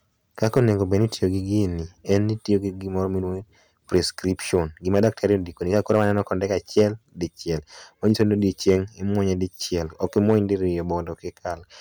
Kaka onego obed ni itiyo gi gini en ni itiyo gi gimoro miluongo ni prescription, gima daktari ondikoni kaka koro waneno kondik achiel dichiel. Manyiso ni odiochieng' imuonye dichiel, ok imuony diriyo bondo kik kal.